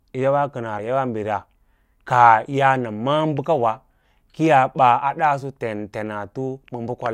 yawas kamara ywas bira kaah yaa na ma’abaka wa u yah bsa daaso tentenato ma ba